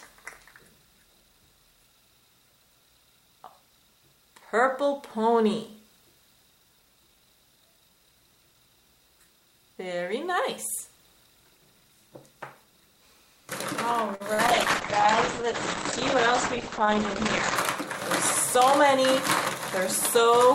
purple pony. Very nice. All right, guys, let's see what else we find in here. There's so many. They're so